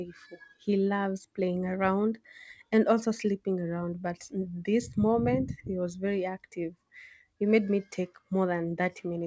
playful. He loves playing around and also sleeping around. But in this moment, he was very active. He made me take more than 30 minutes